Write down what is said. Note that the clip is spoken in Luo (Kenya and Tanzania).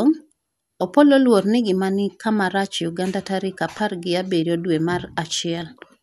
: Opollo oluor ni ngimane ni kama rach Uganda tarik apar gi abiriyo dwe mar achiel